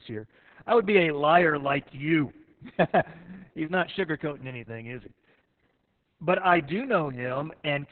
here. I would be a liar like you. He's not sugarcoating anything, is he? But I do know him and